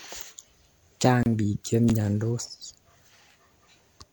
Chang' piik che miandos